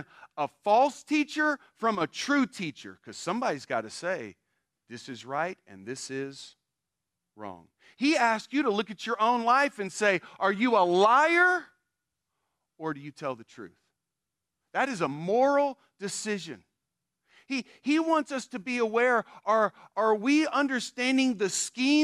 a false teacher from a true teacher, because somebody's got to say, this is right and this is wrong. He asks you to look at your own life and say, Are you a liar or do you tell the truth? That is a moral decision. He, he wants us to be aware are, are we understanding the schemes